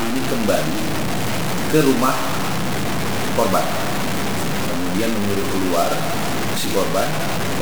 ini kembali ke rumah korban. Kemudian menyuruh keluar si korban,